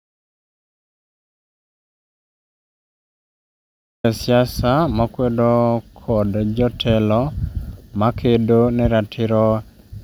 kamano, josiasamakwedo kod jotelo makedo ne ratiroe